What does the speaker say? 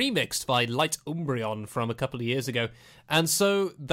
remixed by Light Umbreon from a couple of years ago. And so that